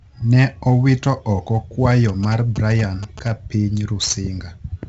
ne owito oko kwayo mar Brian ka piny Rusinga